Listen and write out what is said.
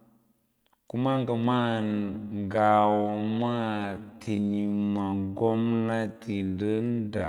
kuma nga mala ngawa maa timira gomnati ndan